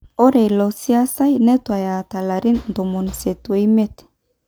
Ore ilosiasai netwa etaa larin 85.